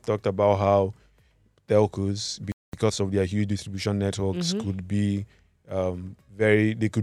talked about how telcos, because of their huge distribution networks, mm-hmm. could be um, very they could